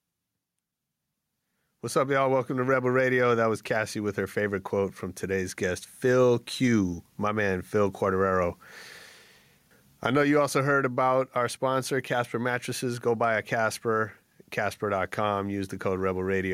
What's up, y'all? Welcome to Rebel Radio. That was Cassie with her favorite quote from today's guest, Phil Q, my man, Phil Quartararo. I know you also heard about our sponsor, Casper Mattresses. Go buy a Casper. Casper.com. Use the code Rebel Radio,